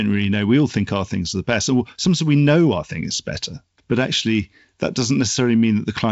really know. We all think our things are the best. And sometimes we know our thing is better, but actually, that doesn't necessarily mean that the client's